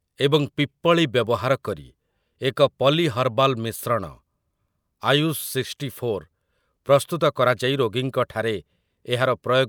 ଏବଂ ପିପ୍ପଳି ବ୍ୟବହାରକରି ଏକ ପଲି ହର୍ବାଲ ମିଶ୍ରଣ 'ଆୟୁଷ୍ ସିକ୍ସ୍ଟିଫୋର୍' ପ୍ରସ୍ତୁତ କରାଯାଇ ରୋଗୀଙ୍କଠାରେ ଏହାର ପ୍ରୟୋଗକୁ